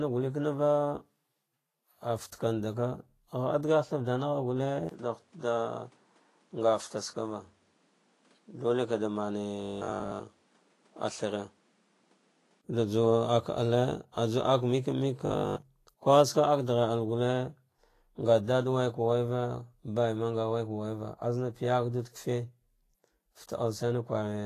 n gulllva a fkanɗava ghada degha tha vadanag na gulle da nga fata tsa kava dulleva ɗamane ah athra dajuwa ɗa akahe aju ak mekemeka kwal saka akɗa ghar alle gulle nga ɗaɗa waka wava baima nga waka waka azna pouduwude kefe fate al sane kure